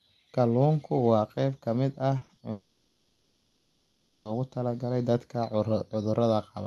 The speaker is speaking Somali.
Kalluunku waa qayb ka mid ah loogu talagalay dadka cudurrada qaba.